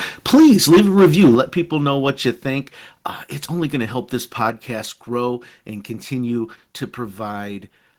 please leave a review. Let people know what you think. Uh, it's only going to help this podcast grow and continue to provide